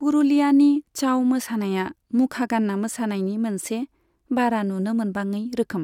पुरुलियानि छाऊ मोसानाया मुखा गान्ना मोसानायनि मोनसे बारा नुनो मोनबाङै रोखोम।